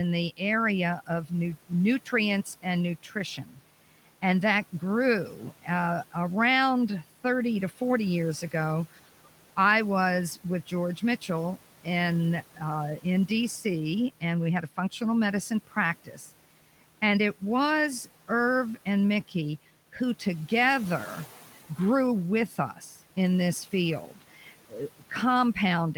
the area of nu- nutrients and nutrition. And that grew uh, around 30 to 40 years ago. I was with George Mitchell in, uh, in DC, and we had a functional medicine practice. And it was Irv and Mickey who together grew with us in this field. Uh, compounding